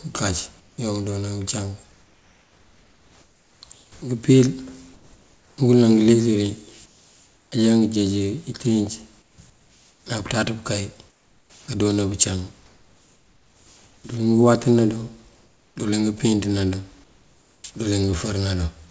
ngënkac ajá undoona bëncang. Ngëmpíl ngul ná ngëlinc ngí ajá ngënjeej intenc ná pënţaţ pënkay pëndoona bëncang. Dul dí ngëwatëna dun, dul dí ngumpíinţëna dun, dul dí ngufërëna dun.